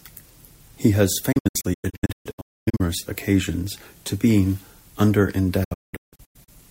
He has famously admitted on numerous occasions to being "underendowed".